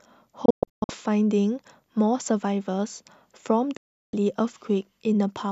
hope of finding more survivors from the deadly earthquake in Nepal